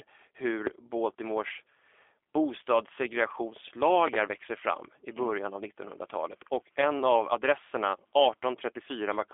hur Baltimores bostadssegregationslagar växer fram i mm. början av 1900-talet och en av adresserna 1834 McCullough